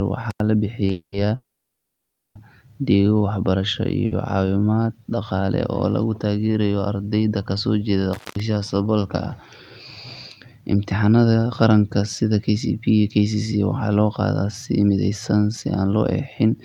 waxa labixiya deego waxbarash iyo cawiimaad daqaal oo lagu tageerayo ardeeyda kaso geedo qoysaha sabolka ah emtahaanada qaranka sidhaa KCPE ,KCSE waaxa lo qaada si maadheysan si aan lo eheeni